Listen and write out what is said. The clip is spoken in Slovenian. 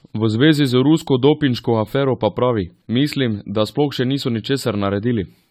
V zvezi z rusko dopinško afero pa pravi: "Mislim, da sploh še niso ničesar naredili".